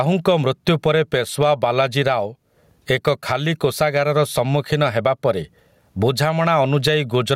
ଶାହୁଙ୍କ ମୃତ୍ୟୁ ପରେ ପେଶୱା ବାଲାଜୀ ରାଓ ଏକ ଖାଲି କୋଷାଗାରର ସମ୍ମୁଖୀନ ହେବାପରେ ବୁଝାମଣା ଅନୁଯାୟୀ ଗୁଜରାଟ